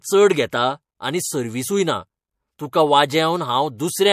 चड घेता आनी सर्विसूय ना, तुका वाजेवन हांव दुसरें